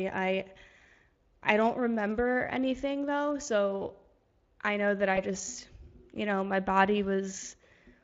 I, I don't remember anything though. So I know that I just, you know, my body was